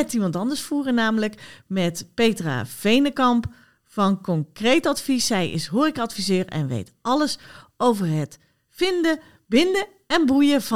iemand anders voeren, namelijk met Petra Venekamp van Concreet Advies. Zij is horecaadviseur en weet alles over het vinden, binden en boeien